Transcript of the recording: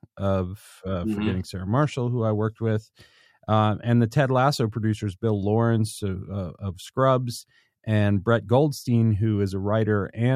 of uh, mm-hmm. Forgetting Sarah Marshall, who I worked with, um, and the Ted Lasso producers, Bill Lawrence of, uh, of Scrubs, and Brett Goldstein, who is a writer and